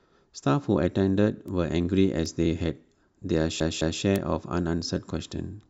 staff who attended were angry as they had their share of unanswered questions